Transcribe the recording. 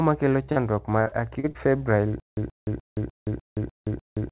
makelo chandruok mar acute febrile